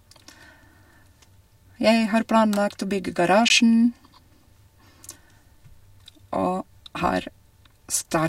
Jeg har planlagt å bygge garasjen, og har startet